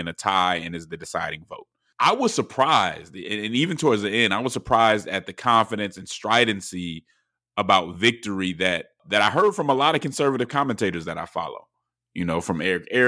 in a tie and is the deciding vote. I was surprised, and even towards the end, I was surprised at the confidence and stridency about victory that that I heard from a lot of conservative commentators that I follow, you know, from Erick